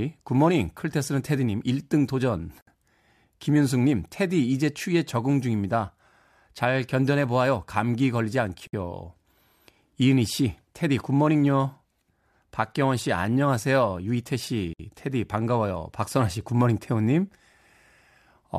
굿모닝. 클테 스는 테디님 1등 도전. 김윤숙님, 테디 이제 추위에 적응 중입니다. 잘 견뎌내 보아요. 감기 걸리지 않기요. 이은희 씨, 테디 굿모닝요. 박경원 씨, 안녕하세요. 유이태 씨, 테디 반가워요. 박선아 씨, 굿모닝 태호님.